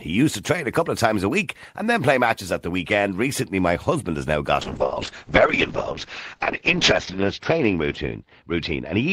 He used to train a couple of times a week and then play matches at the weekend. Recently, my husband has now got involved, very involved, and interested in his training routine. Routine, and